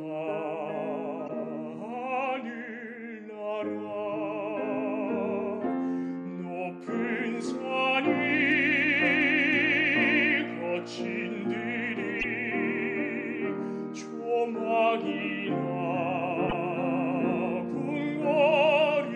산이 거친 들이 조막이나 궁궐이나